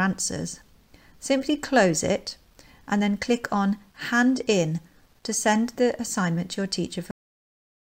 answers, simply close it and then click on Hand In to send the assignment to your teacher for